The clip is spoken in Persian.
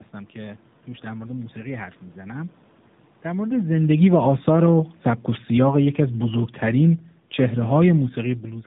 که توش در مورد موسیقی حرف میزنم در مورد زندگی و آثار و سبک و سیاق یکی از بزرگترین چهره های موسیقی بلوز